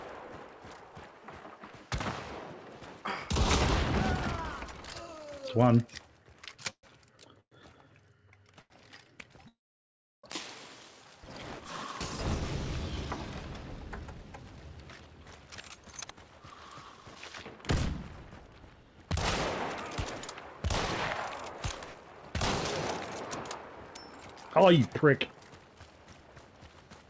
That's one. Oh, you prick.